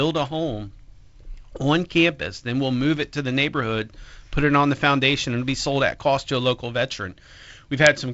a home on campus, then we'll move it to the neighborhood, put it on the foundation, and be sold at cost to a local veteran. We've had some